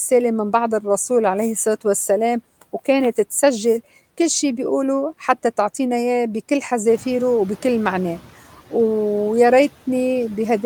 الرّسالة من بعد الرّسول عليه الصّلاة والسّلام وكانت تسجّل كل شي بيقولو حتّى تعطينا إياه بي كل حذافيره وبي كل معنا و ويا ريتني بهيديك